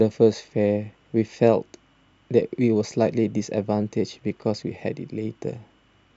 the first fair we felt that we were slightly disadvantaged because we had it later